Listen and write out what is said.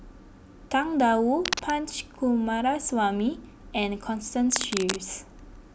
Tang Da Wu Punch Coomaraswamy and Constance Sheares